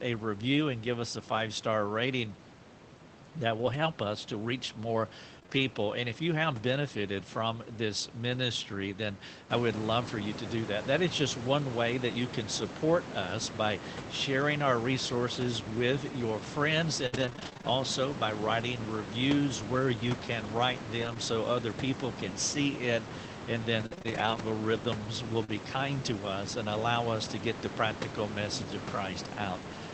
a review and give us a five star rating that will help us to reach more people. And if you have benefited from this ministry, then I would love for you to do that. That is just one way that you can support us by sharing our resources with your friends and then also by writing reviews where you can write them so other people can see it. And then the algorithms will be kind to us and allow us to get the practical message of Christ out